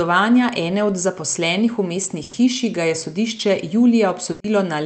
zasledovanja ene od zaposlenih v mestni hiši, ga je sodišče julija obsodilo na